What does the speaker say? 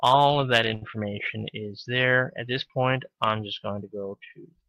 all of that information is there. At this point, I'm just going to go to